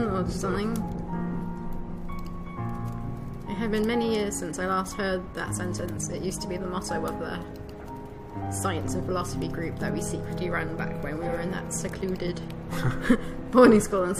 Latin or something. It had been many years since I last heard that sentence. It used to be the motto of the science and philosophy group that we secretly ran back when we were in that secluded boarding school in